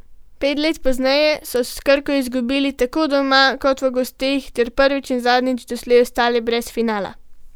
Pet let pozneje so s Krko izgubili tako doma kot v gosteh ter prvič in zadnjič doslej ostali brez finala.